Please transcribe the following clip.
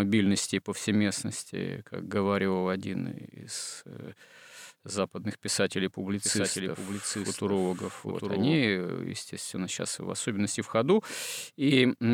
мобильности и повсеместности, как говорил один из западных писателей-публицистов, футурологов. Вот, они, естественно, сейчас в особенности в ходу. И,